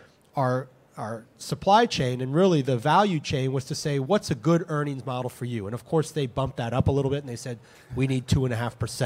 our, our supply chain and really the value chain was to say, what's a good earnings model for you? And of course, they bumped that up a little bit and they said, we need 2.5%.